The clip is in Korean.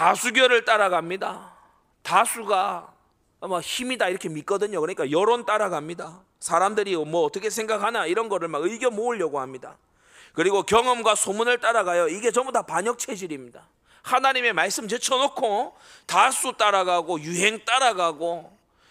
다수결을 따라갑니다. 다수가 뭐 힘이다 이렇게 믿거든요. 그러니까 여론 따라갑니다. 사람들이 뭐 어떻게 생각하나 이런 거를 막 의견 모으려고 합니다. 그리고 경험과 소문을 따라가요. 이게 전부 다 반역 체질입니다. 하나님의 말씀 제쳐놓고 다수 따라가고 유행 따라가고